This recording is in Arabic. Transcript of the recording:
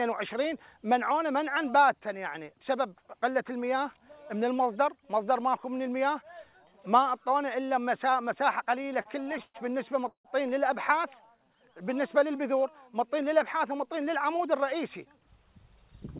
و22 منعونا منعا باتا يعني بسبب قله المياه من المصدر مصدر ماكو من المياه ما اعطونا الا مساحه قليله كلش بالنسبه مطين للابحاث بالنسبه للبذور مطين للابحاث ومطين للعمود الرئيسي